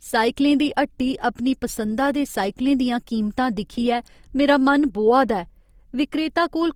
साइकलें दी हट्टी अपनी पसंदा दे साइकलें दियां कीमतां दिक्खियै मेरा मन बौहा दा ऐ । विक्रेता कोल